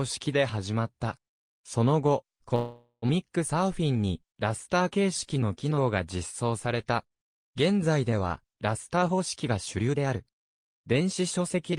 式で始まった。その後、コミックサーフィンにラスター形式の機能が実装された。現在では、ラスター方式が主流である。電子書籍